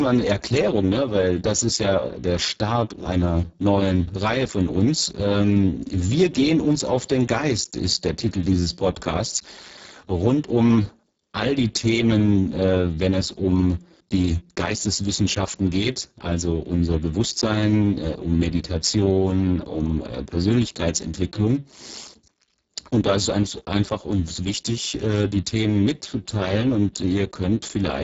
eine Erklärung, ne? weil das ist ja der Start einer neuen Reihe von uns. Ähm, wir gehen uns auf den Geist, ist der Titel dieses Podcasts. Rund um all die Themen, äh, wenn es um die Geisteswissenschaften geht, also unser Bewusstsein, äh, um Meditation, um äh, Persönlichkeitsentwicklung. Und da ist es einfach und wichtig, äh, die Themen mitzuteilen und ihr könnt vielleicht